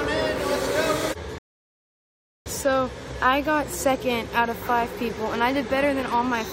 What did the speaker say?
so, I got second out of five people, and I did better than all my